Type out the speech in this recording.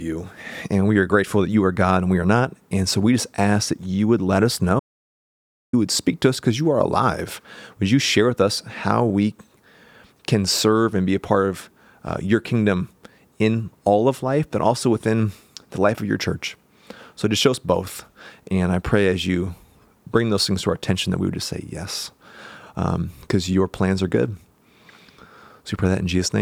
you and we are grateful that you are God and we are not. And so we just ask that you would let us know, you would speak to us because you are alive. Would you share with us how we can serve and be a part of uh, your kingdom in all of life, but also within the life of your church? So just show us both. And I pray as you bring those things to our attention that we would just say yes because um, your plans are good. So we pray that in Jesus' name.